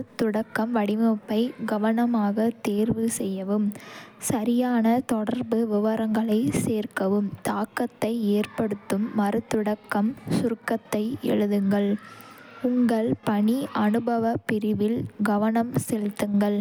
மறுதொடக்கம் வடிவமைப்பை கவனமாக தேர்வு செய்யவும்.சரியான தொடர்பு விவரங்களைச் சேர்க்கவும். தாக்கத்தை ஏற்படுத்தும் மறுதொடக்கம் சுருக்கத்தை எழுதுங்கள். உங்கள் பணி அனுபவப் பிரிவில் கவனம்